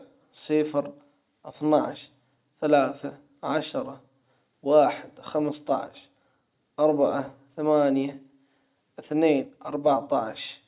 صفر اثنى عشر ثلاثة عشرة واحد خمسة عشر اربعة ثمانية اثنين اربعة عشر